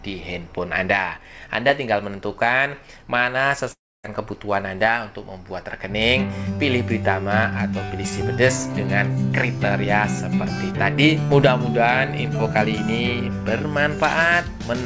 di handphone Anda. Anda tinggal menentukan mana sesuaikan kebutuhan Anda untuk membuat rekening, pilih Britama atau pilih si pedes dengan kriteria seperti tadi. Mudah-mudahan info kali ini bermanfaat